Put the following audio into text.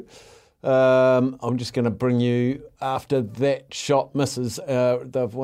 Um, I'm just going to bring you after that shot misses. Uh, they've won